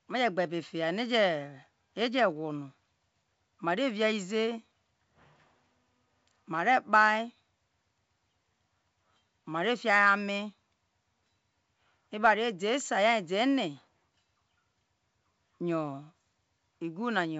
me je gbe ebe fia no eje gwo no ma re via ze mare kpea mare fia ho ame evao oware woho ede esa o ede ene yo ivu na